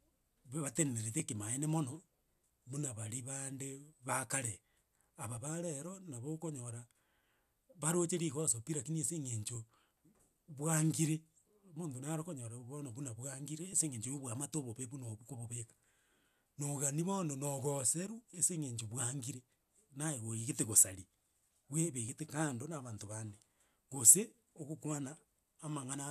bu- batenenerete ekemaene mono, buna bari baande ba kare. Aba ba rero nabo okonyora, baroche rigoso pi lakini ase eng'encho, bwangire omonto nare okonyora bono buna bwangire, ase eng'encho ya obwamate obobe buna obwo kobobeka, nogania bono na ogoserwa ase eng'encho bwangire, naye gwaigete gosaria. Bwebegete kando na abanto bande, gose ogokwana amang'ana